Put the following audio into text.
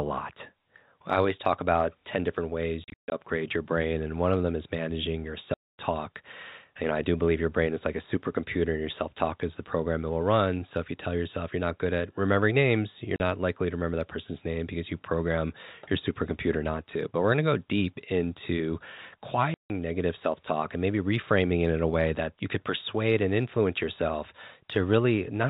lot. I always talk about 10 different ways you could upgrade your brain, and one of them is managing your self talk you know, I do believe your brain is like a supercomputer and your self talk is the program it will run. So if you tell yourself you're not good at remembering names, you're not likely to remember that person's name because you program your supercomputer not to. But we're going to go deep into quieting negative self talk and maybe reframing it in a way that you could persuade and influence yourself to really not